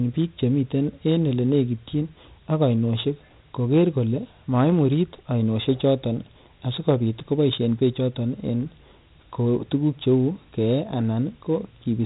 piik chemitei olenegit ak ainosheek komagat korip peek